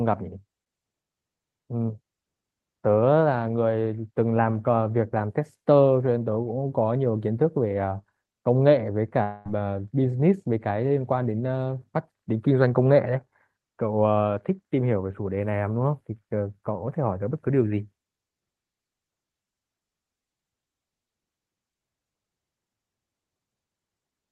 gặp nhỉ. Ừ. Tớ là người từng làm cờ- việc làm tester cho nên tớ cũng có nhiều kiến thức về à, công nghệ với cả à, business với cái liên quan đến ờ, phát đến kinh doanh công nghệ đấy. Cậu ờ, thích tìm hiểu về chủ đề này lắm đúng không? Thì ờ, cậu có thể hỏi tớ bất cứ điều gì.